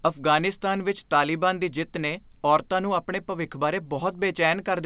ਅਫ਼ਗਾਨੀਸਤਾਨ ਵਿੱਚ ਤਾਲਿਬਾਨ ਦੀ ਜਿੱਤ ਨੇ ਔਰਤਾਂ ਨੂੰ ਆਪਣੇ ਭਵਿੱਖ ਬਾਰੇ ਬਹੁਤ ਬੇਚੈਨ ਕਰ